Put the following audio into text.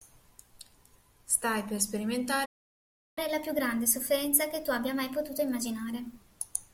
Stai per sperimentare la più grande sofferenza che tu abbia mai potuto immaginare.